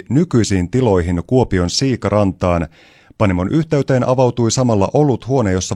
nykyisiin tiloihin Kuopion Siikarantaan, Panimon yhteyteen avautui samalla ollut huone, jossa